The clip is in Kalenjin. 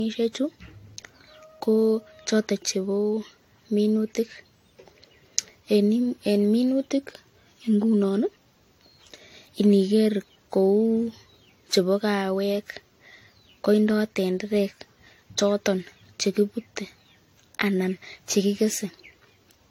chu ko choton chebo minutik, Eng minutik ingunon iniger kou chebo kawek koindo tenderek choton chekibute anan kikese